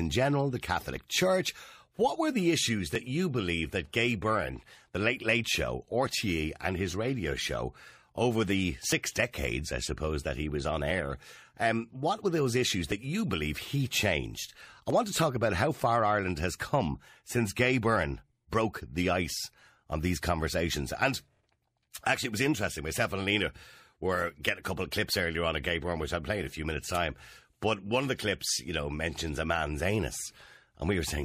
in general, the Catholic Church, what were the issues that you believe that Gay Byrne, the Late Late Show, RTE, and his radio show, over the six decades, I suppose, that he was on air, um, what were those issues that you believe he changed? I want to talk about how far Ireland has come since Gay Byrne broke the ice on these conversations. And actually, it was interesting. Myself and Lena were getting a couple of clips earlier on of Gay Byrne, which I'm playing in a few minutes' time. But one of the clips, you know, mentions a man's anus. And we were saying,